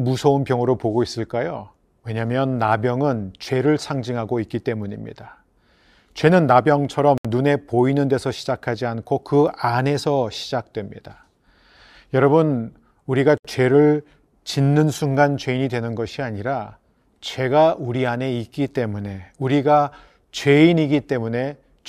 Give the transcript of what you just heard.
무서운 병으로 보고 있을까요? 왜냐하면 나병은 죄를 상징하고 있기 때문입니다. 죄는 나병처럼 눈에 보이는 데서 시작하지 않고 그 안에서 시작됩니다. 여러분, 우리가 죄를 짓는 순간 죄인이 되는 것이 아니라 죄가 우리 안에 있기 때문에 우리가 죄인이기 때문에